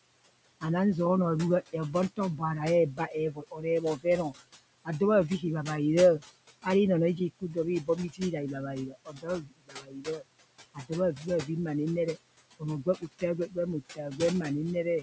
onong nzia onoo aruhaan obaa nta aobo araabaa evoi o reb bheven odo bhavi hibhatha hạraa ara inonai ji ku doo bhi bro boo m isii ra hibhaabhaa ado bhaavi bhavi merere, onoo gwem ootaa gwem gwen, gwen aotaa gwem